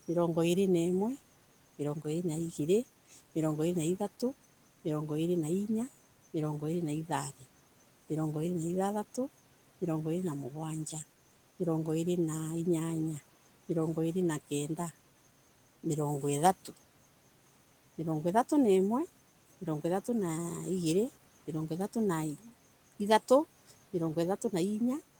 mirongo iri na imwe, miringo irina ithatu, mirongo iri na inya mirongo iri na ithano mirongo iri na ithatatu, mirongo iri na mugwanja, mirongo iri na inyanya, mirongo iri na kenda mirongo ithatu, mirongo ithatu na imwe, mirongo ithatu na igiri, mirongo ithatu na ithatu mirongo ithatu na inya,